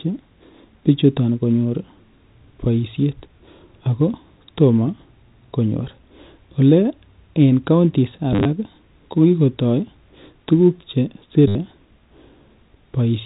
bichuto konyor boisiet ago Tom konyor Ole en kauntisiek alak ko kigotoi tuguk Che sirei boisiet